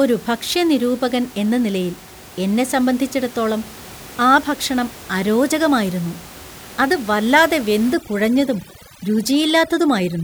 ഒരു ഭക്ഷ്യ നിരൂപകൻ എന്ന നിലയിൽ എന്നെ സംബന്ധിച്ചിടത്തോളം ആ ഭക്ഷണം അരോചകമായിരുന്നു. അത് വല്ലാതെ വെന്തുകുഴഞ്ഞതും, രുചിയില്ലാത്തതുമായിരുന്നു.